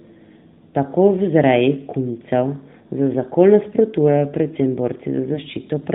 Tako vzreji kuncev za zakol nasprotujejo predvsem borci za zaščito